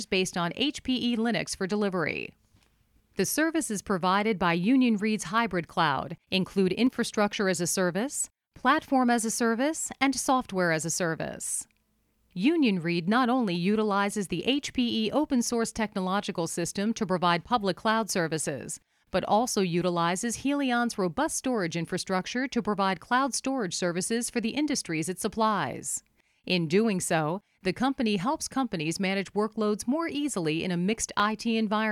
based on HPE Linux for delivery. The services provided by Union Read's hybrid cloud include infrastructure as a service, platform as a service, and software as a service. Union Read not only utilizes the HPE open source technological system to provide public cloud services, but also utilizes Helion's robust storage infrastructure to provide cloud storage services for the industries it supplies. In doing so, the company helps companies manage workloads more easily in a mixed IT environment,